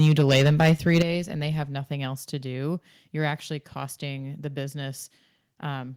you delay them by three days and they have nothing else to do you're actually costing the business um,